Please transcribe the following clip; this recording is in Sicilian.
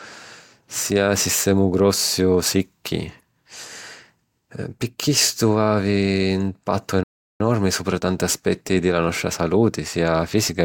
sia si semu grossi o sicchi. Pi chistu, havi 'n impattu enormi supra tanti aspetti di la nostra saluti, sia fìsica